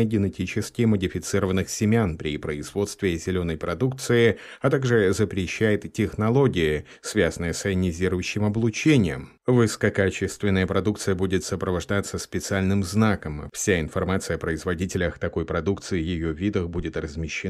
генетически модифицированных семян при производстве зеленой продукции, а также запрещает технологии, связанные с ионизирующим облучением, Высококачественная продукция будет сопровождаться специальным знаком. Вся информация о производителях такой продукции и ее видах будет размещена